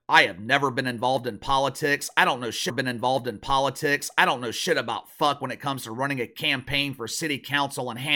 I have never been involved in politics. I don't know shit about fuck when it comes to running a campaign for city council in Hannah,